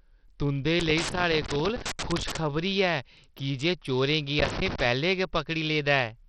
तुंʼदे लेई साढ़े कोल खुश खबरी ऐ की जे चोरें गी असें पैह्‌लें गै पकड़ी लेदा ऐ।